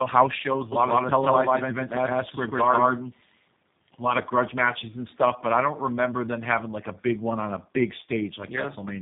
of house shows, a lot of televised events at Madison Square Garden, a lot of grudge matches and stuff, but I don't remember them having like a big one on a big stage like yeah. WrestleMania.